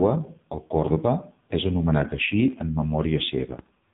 el Córdoba, és anomenat així en memòria seva.